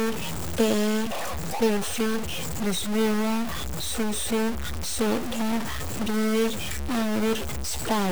teh, kofi, jus buah, susu, soda, bir, anggur, Sprite.